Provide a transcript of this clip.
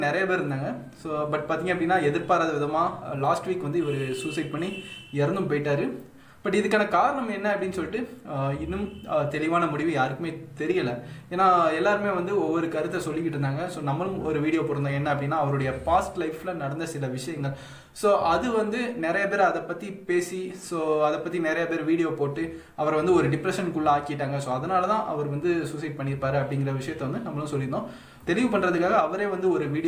நிறைய பேர் இருந்தாங்க ஸோ பட் பார்த்திங்க அப்படின்னா எதிர்பாராத விதமாக லாஸ்ட் வீக் வந்து இவர் சூசைட் பண்ணி இறந்தும் போயிட்டார் பட் இதுக்கான காரணம் என்ன அப்படின்னு சொல்லிட்டு இன்னும் தெளிவான முடிவு யாருக்குமே தெரியலை ஏன்னா எல்லாருமே வந்து ஒவ்வொரு கருத்தை சொல்லிக்கிட்டு இருந்தாங்க ஸோ நம்மளும் ஒரு வீடியோ போட்டிருந்தோம் என்ன அப்படின்னா அவருடைய பாஸ்ட் லைஃப்பில் நடந்த சில விஷயங்கள் ஸோ அது வந்து நிறைய பேர் அதை பற்றி பேசி ஸோ அதை பற்றி நிறைய பேர் வீடியோ போட்டு அவரை வந்து ஒரு டிப்ரெஷனுக்குள்ளே ஆக்கிட்டாங்க ஸோ அதனால தான் அவர் வந்து சூசைட் பண்ணியிருப்பார் அப்படிங்கிற விஷயத்த வந்து நம்மளும் சொல்லியிருந்தோம் தெளிவு பண்ணுறதுக்காக அவரே வந்து ஒரு